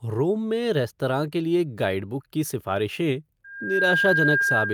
रोम में रेस्तरां के लिए गाइडबुक की सिफारिशें निराशाजनक साबित हुईं।